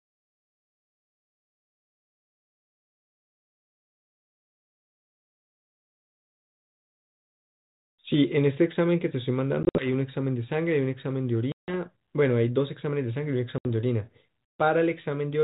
Sí, en este examen que te estoy mandando hay un examen de sangre, hay un examen de orina. Bueno, hay dos exámenes de sangre y un examen de orina. Para el examen de